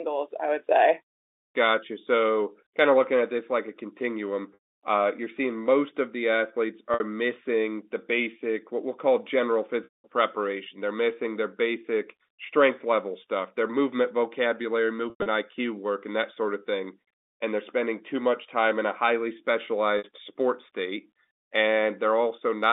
angles, I would say. Gotcha. So, kind of looking at this like a continuum, uh, you're seeing most of the athletes are missing the basic, what we'll call general physical preparation. They're missing their basic strength level stuff, their movement vocabulary, movement IQ work, and that sort of thing. And they're spending too much time in a highly specialized sports state. And they're also not